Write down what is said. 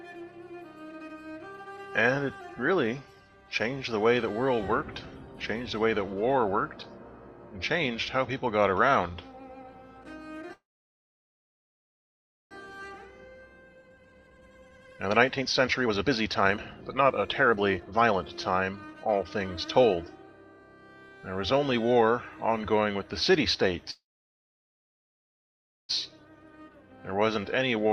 And it really changed the way that world worked, changed the way that war worked, and changed how people got around. Now, the 19th century was a busy time, but not a terribly violent time, all things told. There was only war ongoing with the city states, there wasn't any war